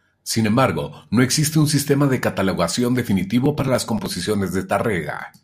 Sin embargo, no existe un sistema de catalogación definitivo para las composiciones de Tárrega.